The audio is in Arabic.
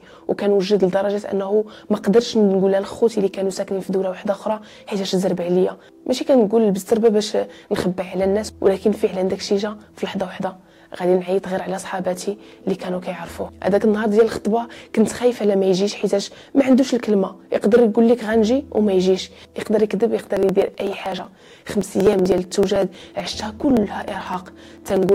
وكنوجد لدرجه انه ما قدرش نقولها لخوتي اللي كانوا ساكنين في دوله واحده اخرى حيت زرب عليا ماشي كنقول بالزربه باش نخبى على الناس ولكن فعلا داكشي جا في لحظه واحده غادي نعيط غير على صحاباتي اللي كانوا كيعرفوه هذاك النهار ديال الخطبه كنت خايفه لا ما يجيش حيتاش ما عندوش الكلمه يقدر يقول لك غنجي وما يجيش يقدر يكذب يقدر يدير اي حاجه خمس ايام ديال التوجاد عشتها كلها ارهاق تنقول